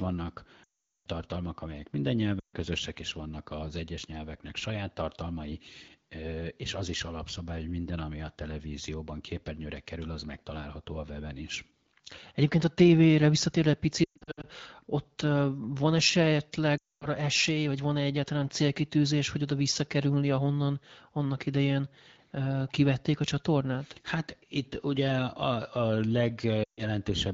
vannak tartalmak, amelyek minden nyelven közösek, és vannak az egyes nyelveknek saját tartalmai, és az is alapszabály, hogy minden, ami a televízióban képernyőre kerül, az megtalálható a weben is. Egyébként a tévére visszatérve picit, ott van esetleg arra esély, vagy van-e egyáltalán célkitűzés, hogy oda visszakerülni, ahonnan annak idején kivették a csatornát? Hát itt ugye a, a legjelentősebb